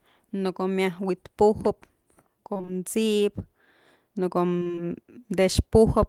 Në ko'o myaj wi'i pujëp, kom t'sip, në ko'o tëx pujëp,